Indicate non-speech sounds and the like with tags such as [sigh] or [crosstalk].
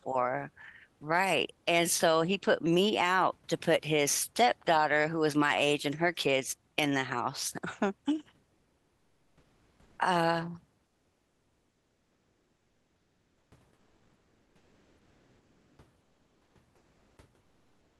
before. Right. And so he put me out to put his stepdaughter, who was my age, and her kids in the house. [laughs] Uh,